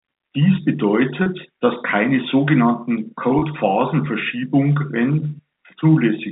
Dies bedeutet, dass keine sogenannten "Codephasenverschiebung"en zulässig